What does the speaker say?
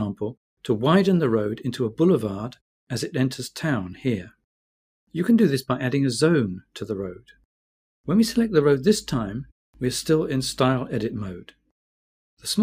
example, to widen the road into a boulevard as it enters town here. You can do this by adding a zone to the road. When we select the road this time, we are still in Style Edit mode. The small